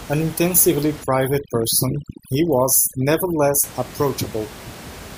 An intensely private person, he was nevertheless approachable.